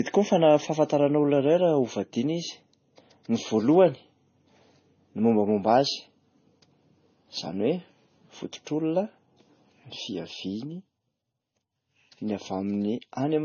tokoa ny fana- fahafantarana olona ray raha hovadiana izy. Ny voalohany, ny mombamomba azy, izany hoe fototr'olona, fiaviany ny avy amin'ny any